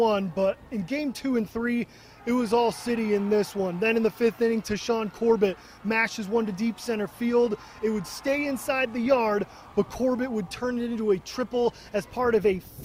one, but in game two and three, it was all City in this one. Then in the fifth inning, Tashawn Corbett mashes one to deep center field. It would stay inside the yard, but Corbett would turn it into a triple as part of a